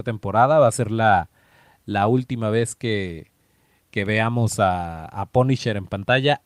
temporada, va a ser la, última vez que, veamos a, Punisher en pantalla,